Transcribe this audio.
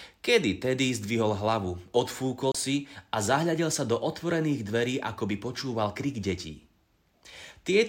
Kedy tedy zdvihol hlavu, odfúkol si a zahľadil sa do otvorených dverí, ako by počúval krik detí. Tieto